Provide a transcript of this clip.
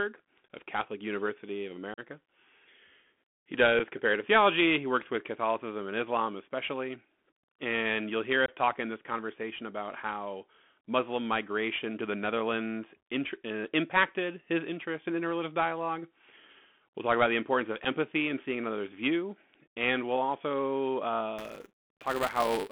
of Catholic University of America. He does comparative theology. He works with Catholicism and Islam, especially. And you'll hear us talk in this conversation about how Muslim migration to the Netherlands int- uh, impacted his interest in interreligious dialogue. We'll talk about the importance of empathy and seeing another's view. And we'll also uh, talk about how